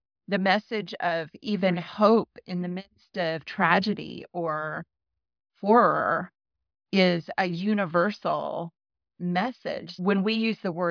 the message of even mm. hope in the midst of tragedy or horror is a universal message. When we use the word